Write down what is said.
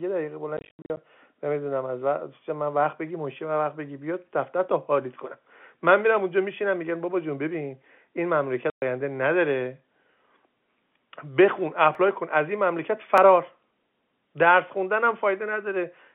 یه دقیقه بلنشی بیا نمیدونم از وقت من وقت بگی مشی من وقت بگی بیا دفتر تا حالیت کنم من میرم اونجا میشینم میگن بابا جون ببین این مملکت آینده نداره بخون اپلای کن از این مملکت فرار درس خوندن هم فایده نداره